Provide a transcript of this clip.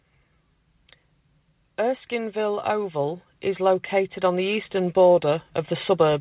Erskineville Oval is located on the eastern border of the suburb.